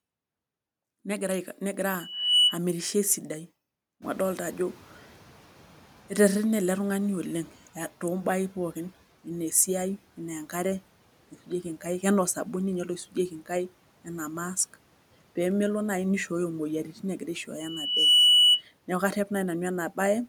amirisho esidai amu idolita ajo etererene ele tungani oleng' tobaai pookin enaa esiai, enaa enkare naisujieki enkaik, enaa osabuni ninye loisijuejki inkaik, enaa mask pemelo naai naishooyo imoyiaritin egira aishooyo ena daa enye. Neeku karep naai nanu ena bae